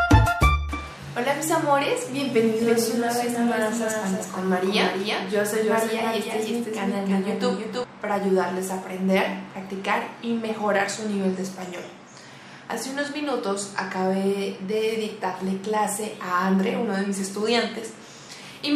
Hola mis amores, bienvenidos una vez más a Español con María. Yo soy María y este es mi canal de YouTube para ayudarles a aprender, practicar y mejorar su nivel de español. Hace unos minutos acabé de dictarle clase a André, uno de mis estudiantes, y